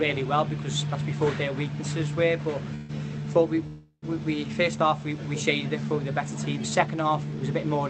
really well because that's before their weaknesses were. But for we, we, we first half we, we shaded it for the better team. Second half it was a bit more